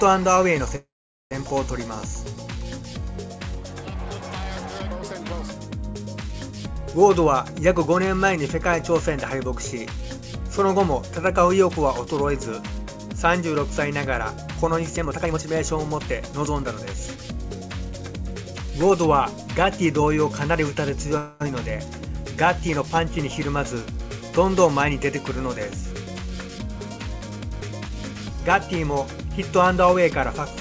トアウェイの戦法を取りますウォードは約5年前に世界挑戦で敗北しその後も戦う意欲は衰えず36歳ながらこの2戦も高いモチベーションを持って臨んだのですウォードはガッティ同様かなり打たれ強いのでガッティのパンチにひるまずどんどん前に出てくるのですガッティもヒットアンダーウェイから作